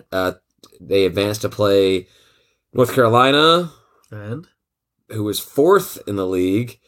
Uh, they advanced to play North Carolina, and who was fourth in the league,